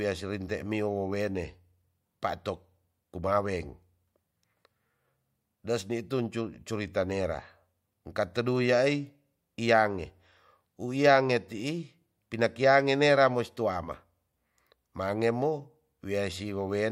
wia sirinte mio wowene pato kumaweng das di tun curita nera ngkatedu yaai iyange uyange tii pinakiyange nera mois tuama mangemo wia si wowene